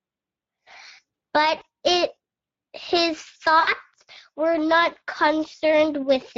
But his thoughts were not concerned with